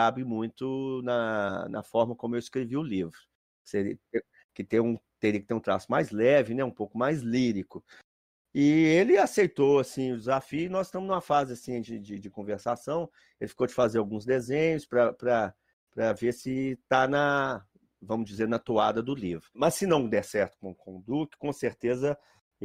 cabe muito na, na forma como eu escrevi o livro. Seria, que um, teria que ter um traço mais leve, né, um pouco mais lírico. E ele aceitou assim o desafio. nós estamos numa fase assim de, de, de conversação. Ele ficou de fazer alguns desenhos para ver se está na vamos dizer, na toada do livro. Mas se não der certo com, com o Duque, com certeza